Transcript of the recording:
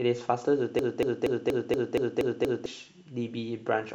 it is faster to take H D B Branch